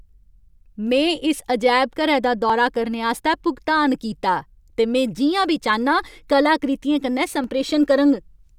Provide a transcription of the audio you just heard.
में इस अजैबघरै दा दौरा करने आस्तै भुगतान कीता, ते में जि'यां बी चाह्न्नां कलाकृतियें कन्नै संप्रेशन करङ!